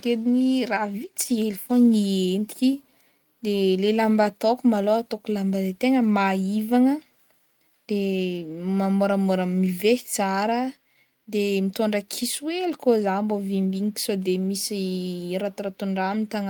ediny, raha vitsy hely fogna i entiky, de le lamba ataoko malôha ataoko lamba tegna mahivagna, de mahamôramôra mivehy tsara de mitôndra kiso hely koa zaho sao de misy haratoratondraha mitagna